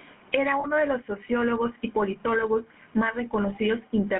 Era uno de los sociólogos y politólogos más reconocidos